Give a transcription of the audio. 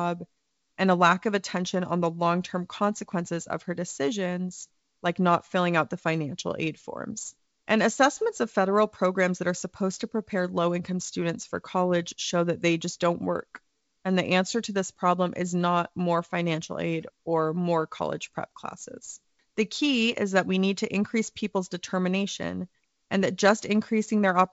job and a lack of attention on the long term consequences of her decisions, like not filling out the financial aid forms. And assessments of federal programs that are supposed to prepare low income students for college show that they just don't work. And the answer to this problem is not more financial aid or more college prep classes. The key is that we need to increase people's determination and that just increasing their